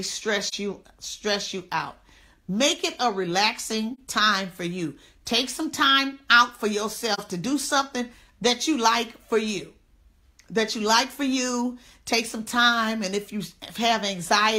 stress you stress you out. Make it a relaxing time for you. Take some time out for yourself to do something that you like for you that you like for you. Take some time, and if you have anxiety